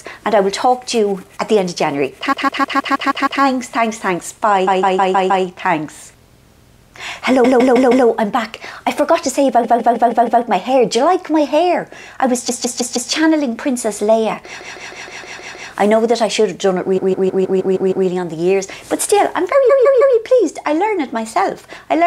And I will talk to you at the end of January. Thanks, thanks, thanks. Bye, thanks. Hello, I'm back. I forgot to say about my hair. Do you like my hair? I was channeling Princess Leia. I know that I should have done it really on the years, but still, I'm very pleased. I learned it myself. I